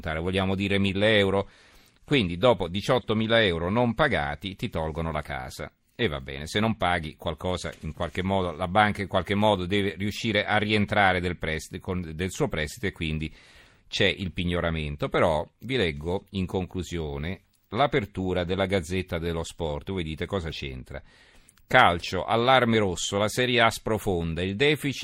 montare? Vogliamo dire 1000 euro? Quindi dopo 18.000 euro non pagati ti tolgono la casa. E va bene, se non paghi qualcosa, in qualche modo, la banca in qualche modo deve riuscire a rientrare del, prestito, con, del suo prestito e quindi c'è il pignoramento. Però vi leggo in conclusione l'apertura della Gazzetta dello Sport, voi dite cosa c'entra. Calcio, allarme rosso, la Serie A sprofonda, il deficit